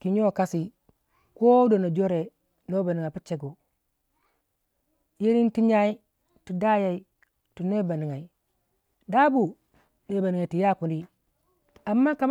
kin yo kasi ko dono jore noba nipu shegu irin tu gyai tu da yai tuner ba nigyai dabu ner ba nigya yir tu yakuni amma kama